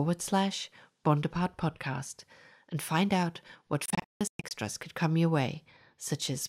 forward slash Wonderpod Podcast and find out what fabulous extras could come your way, such as